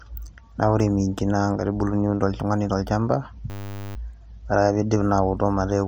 Naa ore imiinji naa inkaitubulu niun oltungani tol'chamba.,ore piidip aotok metaa